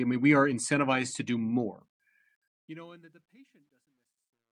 i mean we are incentivized to do more you know and that the patient doesn't necessarily